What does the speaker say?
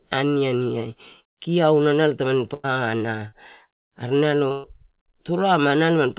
ai, kiola, nalo tani pa ana, are nal turarema nalo